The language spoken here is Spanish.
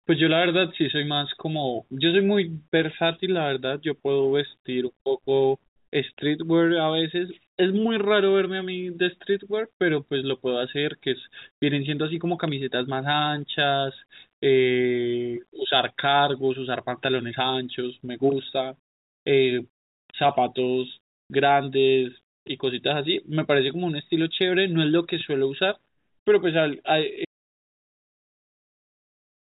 Pues yo la verdad sí soy más como, yo soy muy versátil, la verdad, yo puedo vestir un poco streetwear a veces. Es muy raro verme a mí de streetwear, pero pues lo puedo hacer, que es, vienen siendo así como camisetas más anchas, eh, usar cargos, usar pantalones anchos, me gusta, eh, zapatos grandes y cositas así. Me parece como un estilo chévere, no es lo que suelo usar pero pues al, al- eh,